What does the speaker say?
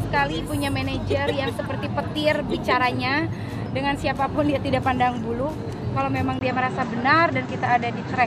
sekali punya manajer yang seperti petir bicaranya dengan siapapun dia tidak pandang bulu kalau memang dia merasa benar dan kita ada di track